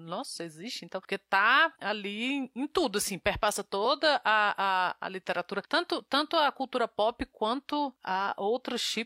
nossa, existe? Então, porque tá ali em tudo, assim, perpassa toda a, a, a literatura, tanto, tanto a cultura pop quanto a outros tipos